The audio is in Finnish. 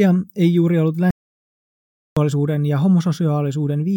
ei juuri ollut homoseksuaalisuuden ja homososiaalisuuden